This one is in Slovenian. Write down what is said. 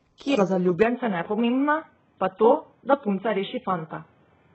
ki za zaljubljenca nepomembna, pa to, da punca reši fanta.